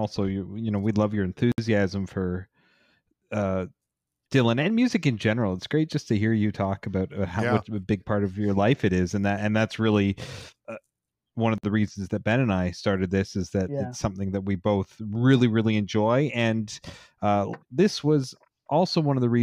also, you, you know, we love your enthusiasm for uh, Dylan and music in general. It's great just to hear you talk about uh, how yeah. much a big part of your life it is, and that and that's really uh, one of the reasons that Ben and I started this is that yeah. it's something that we both really really enjoy, and uh, this was also one of the